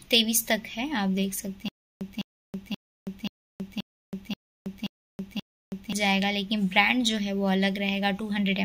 तेईस तक है आप देख सकते जाएगा लेकिन ब्रांड जो है वो अलग रहेगा टू हंड्रेड